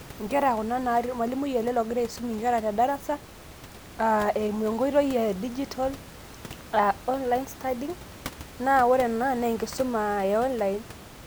Inkera kuna natii ormalimui ele ogira aisum inkera tedarasa, ah eimu enkoitoi e digital ,ah online studying ,na ore ena na enkisuma e online